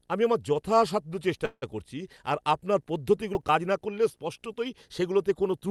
আমি আমার যথাসাধ্য চেষ্টা করছি, আর আপনার পদ্ধতিগুলো কাজ না করলে স্পষ্টতই সেগুলোতে কোনও